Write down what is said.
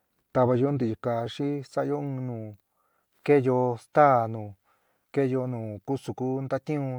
tavayo ntiyikaá xi sa'ayo in nu keéyo staá. nu keéyo nu kusukú ntatiún